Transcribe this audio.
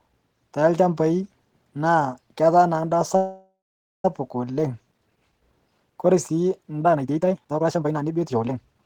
toolchambia naa ketaa na edaa sapuk oleng'.Koree sii eda nitiitai tokulo shambai naa ne biotisho oleng'. Ketaa ake abaki ore